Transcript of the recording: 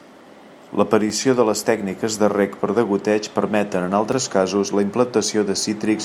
L'aparició de les tècniques de reg per degoteig permeten, en altres casos, la implantació de cítrics